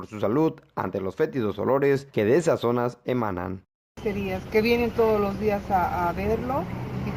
su salud ante los fétidos olores que de esas zonas emanan. Este que vienen todos los días a, verlo,